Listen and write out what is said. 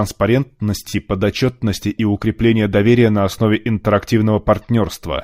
транспарентности, подотчетности и укреплении доверия на основе интерактивного партнерства.